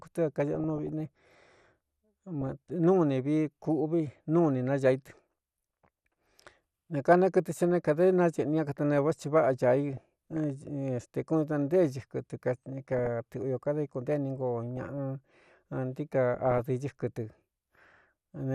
kutɨ́ kaeꞌ nú viꞌi ne núu ne vií kuꞌvi núu nī náya í tɨ ne kana kɨtɨ sa né kāda nañeꞌnu ña kataneé vá tsi váꞌa ña i stē kúñu da ntée ñɨkɨ tɨ kani ka tɨꞌvi o kada íkunténí ngo ñaꞌa antí ka adɨ̄ cɨkɨ tɨ ne